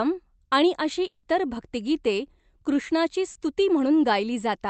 आणि अशी इतर भक्तिगीते कृष्णाची स्तुती म्हणून गायली जातात.